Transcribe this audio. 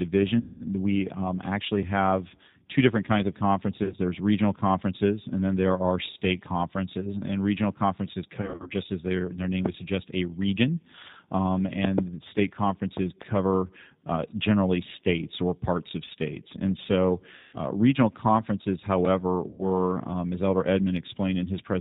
division, we um, actually have two different kinds of conferences there's regional conferences and then there are state conferences and regional conferences cover just as their, their name would suggest a region um, and state conferences cover uh, generally states or parts of states and so uh, regional conferences however were um, as elder Edmund explained in his